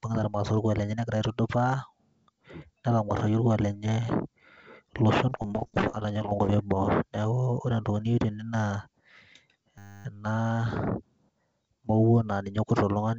ibung'ita irmasae orkuak lenye negira aitudupaa netang'uarraki olkuak lenye iloshon kumok ata ninye lonkuapi eboo neku ore entoki niyieu tene naa ena mowuo naa ninye ekut oltung'ani